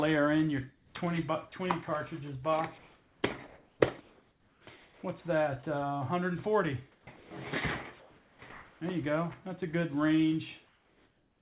layer in your 20, 20 cartridges box. What's that, uh, 140. There you go, that's a good range.